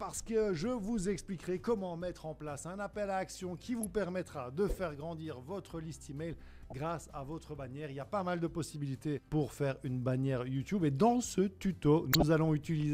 parce que je vous expliquerai comment mettre en place un appel à action qui vous permettra de faire grandir votre liste email grâce à votre bannière. Il y a pas mal de possibilités pour faire une bannière YouTube et dans ce tuto, nous allons utiliser